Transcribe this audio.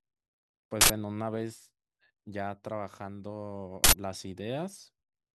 pues bueno, una vez ya trabajando las ideas,